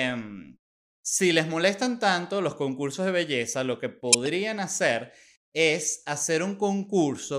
mm, si les molestan tanto los concursos de belleza, lo que podrían hacer es hacer un concurso,